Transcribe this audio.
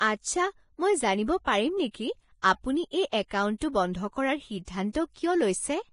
আচ্ছা। মই জানিব পাৰিম নেকি আপুনি এই একাউণ্টটো বন্ধ কৰাৰ সিদ্ধান্ত কিয় লৈছে?